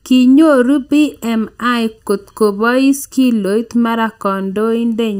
kinyoru BMI kotke poos kiloit mara koindanyin